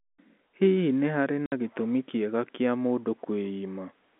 Hihi nĩ harĩ gĩtũmi kĩega gĩa mũndũ kwĩima?